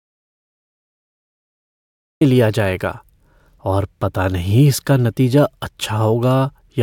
में लिया जाएगा और पता नहीं इसका नतीजा अच्छा होगा